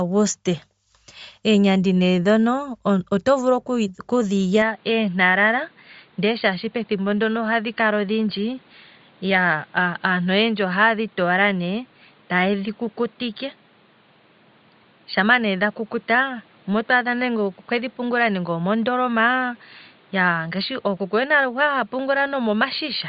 aguste, eenyandi ne dhono oto vulu okudhilya eentalala nde shaashi pethimbo ndoka ohadhi kala odhindji, aantu ohaye dhi toola ne ndele taya kukutike, shampa ne dhakukuta, gumwe otwaadha edhi pungula nande omo ndoloma, ngaashi ookuku yonale okwali haya pungula nomomashisha,